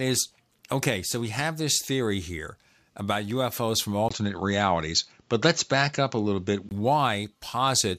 is okay, so we have this theory here about UFOs from alternate realities, but let's back up a little bit. Why posit